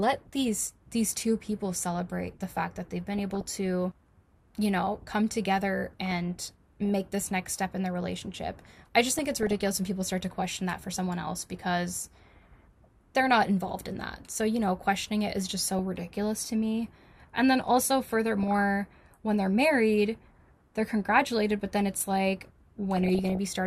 let these these two people celebrate the fact that they've been able to you know come together and make this next step in their relationship i just think it's ridiculous when people start to question that for someone else because they're not involved in that so you know questioning it is just so ridiculous to me and then also furthermore when they're married they're congratulated but then it's like when are you going to be starting